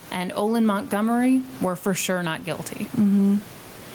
and Olin Montgomery were for sure not guilty. Mm-hmm.